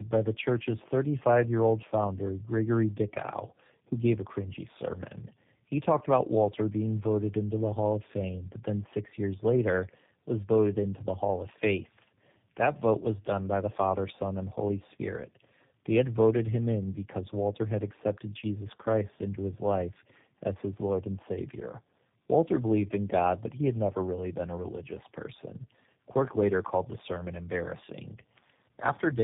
by the church's 35 year old founder, Gregory Dickow, who gave a cringy sermon. He talked about Walter being voted into the Hall of Fame, but then six years later was voted into the Hall of Faith. That vote was done by the Father, Son, and Holy Spirit, they had voted him in because Walter had accepted Jesus Christ into his life as his Lord and Savior. Walter believed in God, but he had never really been a religious person. Quirk later called the sermon embarrassing. After